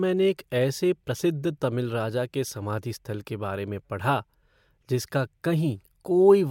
मैंने एक ऐसे प्रसिद्ध तमिल राजा के समाधि स्थल के बारे में पढ़ा जिसका कहीं कोई